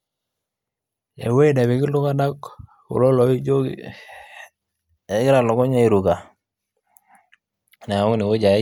ewueji nepiki iltung'anak kulo laijo kegira ilukuny airuka. Niaku iine wueji eyae,